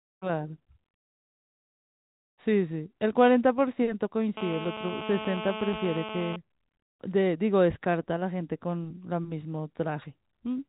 Claro. Sí, sí. El 40% coincide, el otro 60% prefiere que, de, digo, descarta a la gente con el mismo traje. ¿Mm?